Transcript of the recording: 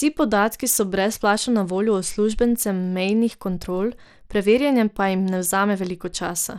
podatki so brezplačno na voljo uslužbencem mejnih kontrol, preverjanje pa jim ne vzame veliko časa.